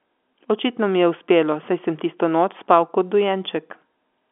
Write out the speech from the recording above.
Očitno mi je uspelo, saj sem tisto noč spal kot dojenček.